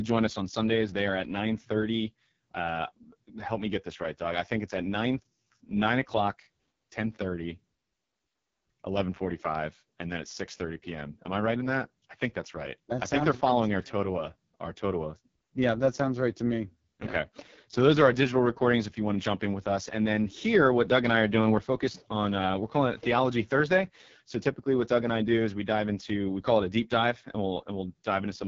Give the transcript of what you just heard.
join us on Sundays, they are at 9.30. Uh, help me get this right, Doug. I think it's at 9, 9 o'clock, 10.30, 11.45, and then it's 6.30 p.m. Am I right in that? I think that's right. That I think they're following right our Totowa, our Totowa. Yeah, that sounds right to me. Okay. Yeah. So those are our digital recordings if you want to jump in with us. And then here, what Doug and I are doing, we're focused on, uh, we're calling it Theology Thursday. So typically what Doug and I do is we dive into, we call it a deep dive and we'll, and we'll dive into some